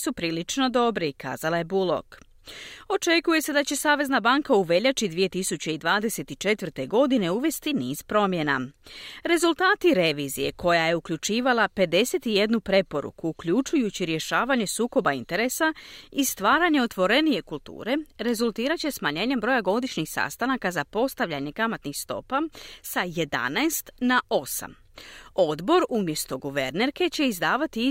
su prilično dobri, kazala je Bullock. Očekuje se da će Savezna banka u veljači 2024. godine uvesti niz promjena. Rezultati revizije, koja je uključivala 51 preporuku, uključujući rješavanje sukoba interesa i stvaranje otvorenije kulture, rezultirat će smanjenjem broja godišnjih sastanaka za postavljanje kamatnih stopa sa 11 na 8. Odbor umjesto guvernerke će izdavati